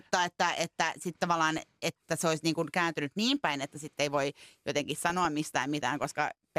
mutta että, että sitten tavallaan, että se olisi niin kuin kääntynyt niin päin, että sitten ei voi jotenkin sanoa mistään mitään, koska